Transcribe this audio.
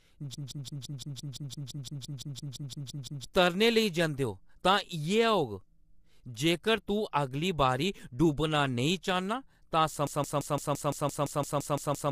तरने लेई जंदे ओ, तां इ'यै होग। जेकर तूं अगली बारी डुब्बना नेईं चाह्न्नां तां